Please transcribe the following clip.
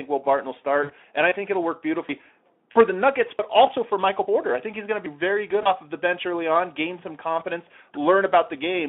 Will Barton will start, and I think it'll work beautifully for the Nuggets, but also for Michael Porter. I think he's going to be very good off of the bench early on, gain some confidence, learn about the game,